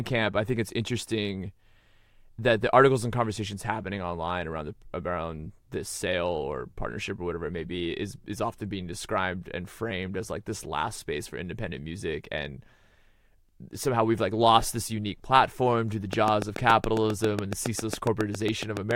Bandcamp, I think it's interesting that the articles and conversations happening online around the around this sale or partnership or whatever it may be is is often being described and framed as like this last space for independent music and somehow we've like lost this unique platform to the jaws of capitalism and the ceaseless corporatization of